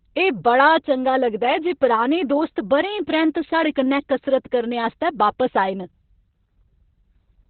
एह् बड़ा चंगा लगदा ऐ जे पुराने दोस्त ब'रें परैंत्त साढ़े कन्नै कसरत करने आस्तै बापस आए न।